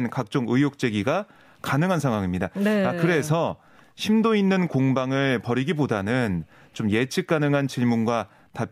각종 의혹 제기가 가능한 상황입니다. 네. 아, 그래서 심도 있는 공방을 벌이기보다는 좀 예측 가능한 질문과 답변이